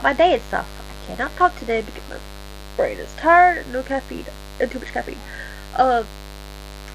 my day and stuff. I cannot talk today because my brain is tired. No caffeine and too much caffeine. Um,